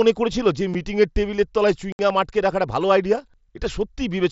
মনে করেছিল যে মিটিংয়ের টেবিলের তলায় চুয়িং গাম আটকে রাখাটা ভাল আইডিয়া? এটা সত্যিই